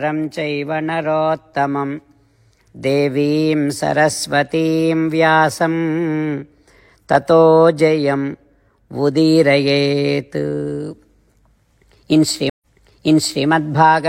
నరం చైవ నరోత్తమం దేవీం సరస్వతీం వ్యాసం తతో జయం ఉదీరయేత్ ఇన్ శ్రీమద్భాగవతం